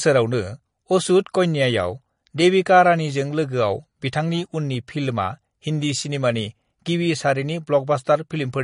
बोसोरावनो अछूत कन्यायाव देविका रानीजों लोगोआव बिथांनि उन्नि फिल्मआ हिन्दी सिनेमानि गिबि सारिनि ब्लकबास्टार फिल्मफोरनि